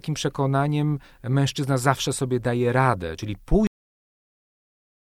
takim przekonaniem, mężczyzna zawsze sobie daje radę, czyli pójście